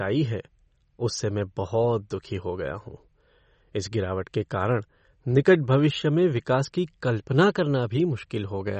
आई है, उससे मैं बहुत दुखी हो गया हूँ। इस गिरावट के कारण निकट भविष्य में विकास की कल्पना करना भी मुश्किल हो गया